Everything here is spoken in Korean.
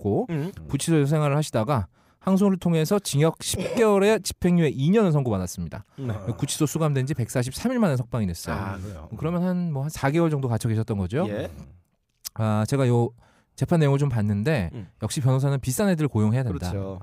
음. 부치소 에서 생활을 하시다가 항소를 통해서 징역 10개월에 집행유예 2년을 선고받았습니다. 네. 구치소 수감된 지 143일 만에 석방이 됐어요. 아, 음, 그러면 한 뭐한 뭐 4개월 정도 갇혀 계셨던 거죠. 예. 아, 제가 요 재판 내용을 좀 봤는데 음. 역시 변호사는 비싼 애들을 고용해야 된다. 그렇죠.